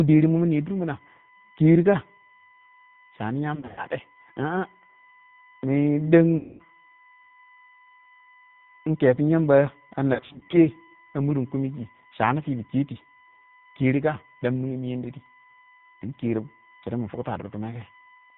dɛrɪ ɪng mʊyɛ dʊrmɪnnə, kɛrɪ kə, shənɪ yəəm mə yədɛ, en en mɪ dɛn, kɛtɪn yəmbə a nəcchɪ bɪ kɛ ə mʊrɪn kʊmɪ kɪ, shənɪ fɪ bɪ kɛtɪ, kɛrɪ kə nʊngɪn mɪn ɪng yɛndɛrɪ dɪn kɛrʊ shɪdo mʊ fʊktɔ ə dʊr tɪmmɛ kɛ.